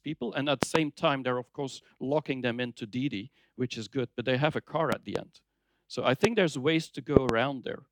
people. And at the same time, they're, of course, locking them into Didi, which is good, but they have a car at the end. So I think there's ways to go around there.